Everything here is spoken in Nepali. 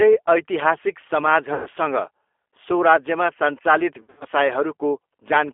ऐतिहासिक समाजहरूसँग सो राज्यमा सञ्चालित व्यवसायहरूको